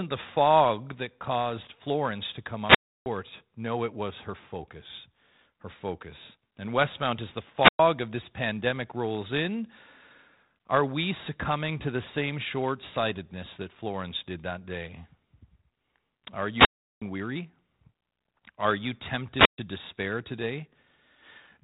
the fog that caused Florence to come short. No, it was her focus. Her focus. And Westmount, as the fog of this pandemic rolls in, are we succumbing to the same short sightedness that Florence did that day? Are you weary? Are you tempted to despair today?